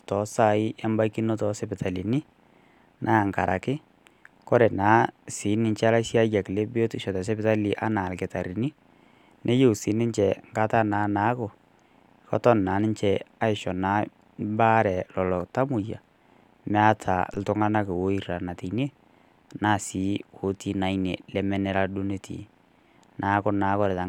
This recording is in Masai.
to saai embaikinoto o sipitalini, naa nkaraki kore naa siininche ilaisiayiak le biotisho te sipitali anaa lkitarini, neyou naa sii ninche nkata naaku keton naa ninche aisho baare lelo tamwoiya , meata iltung'ana oirang'a teine naa sii otii naa ine neme nera duo netii. Neaku naa ore